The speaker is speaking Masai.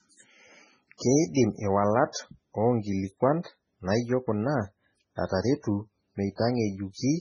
Keidim iwalat oonkilikuant naijo kuna ataretu meitang'ejuki